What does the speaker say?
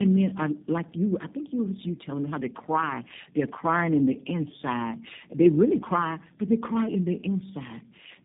men are like you i think you was you telling me how they cry they're crying in the inside they really cry but they cry in the inside